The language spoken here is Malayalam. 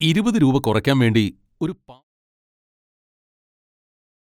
ഇരുപത് രൂപ കുറയ്ക്കാൻ വേണ്ടി ഒരു പാവപ്പെട്ട കച്ചവടക്കാരനോട് വിലപേശരുതപ്പാ.